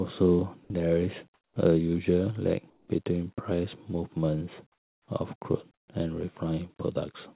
also there is a usual lag between price movements of crude and refined products